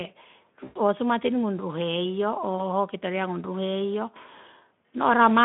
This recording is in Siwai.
sumating gung ruheiyo kitori yagung ruheiyo nonrah